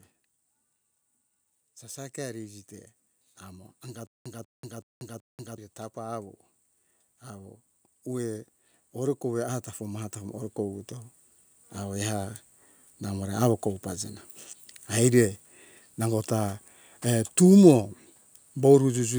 sasakari iji te amo angat arire tapa awo hue oro kowe ata fomahata oro kove eto awo eha namore awo ko pazi ena haire nango ta err tumo boru